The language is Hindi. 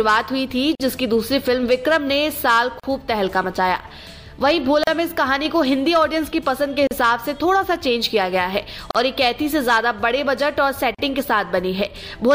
शुरुआत हुई थी जिसकी दूसरी फिल्म विक्रम ने साल खूब तहलका मचाया वहीं भोला में इस कहानी को हिंदी ऑडियंस की पसंद के हिसाब से थोड़ा सा चेंज किया गया है और ये कैथी से ज्यादा बड़े बजट और सेटिंग के साथ बनी है भोला